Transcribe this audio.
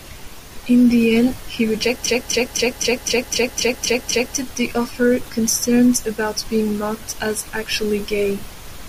In the end, he rejected the offer, "concerned about being marked as actually gay".